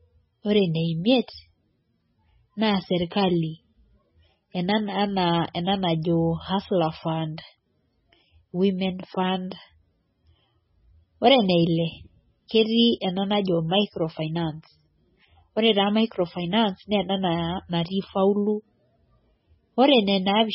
ore ene imiet naa sirkali, ena naa najo hustler fund women fund. ore eneile naa ketii ena najo micro finance ore taa ena naa e a natii ifauluo, ore ene